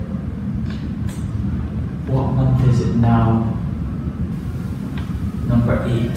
Now, number eight.